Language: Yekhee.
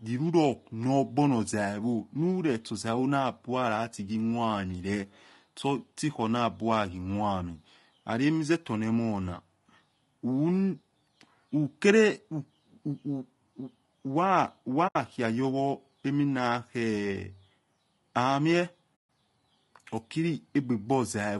lelu lo nonosunor ozaivo nule su ozaiuo nuya la tohi kasuh amole or tikhornuya lati hi kwu hamole laliemozetonemhona whokele huyakia yowo emonakhe amieh orkiwhegbegbor